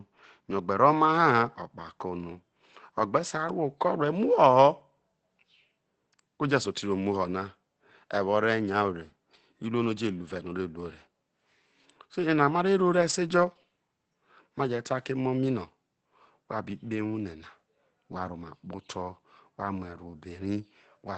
yo ogbe rro omaha ha okpako no o gbe sar rue̱ oko warie muho ho ko diese ote jomuho na iwo a re nya ore iruo no̱ oje ru vere na o rero ore fiki ere ena ma re roro esejo ma je ta ke̱ emo̱ maino whabi kpoho ewuhre na wha romakpo ro wha mueroho obe rati wha